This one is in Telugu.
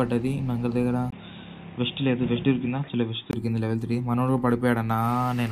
పడ్డది మంగళ దగ్గర వెస్ట్ లేదు వెస్ట్ దొరికిందా చలో వెస్ట్ దొరికింది లెవెల్ త్రీ మనోడు పడిపోయాడన్నా నేను